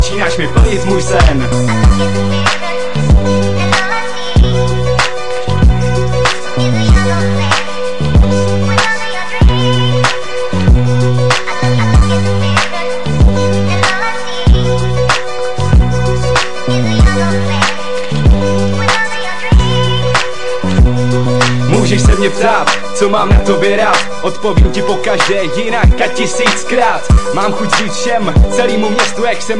začínáš mi plnit můj sen Můžeš se mě ptát, co mám na tobě rád Odpovím ti po každé jinak a tisíckrát Mám chuť říct všem, celému městu Jak jsem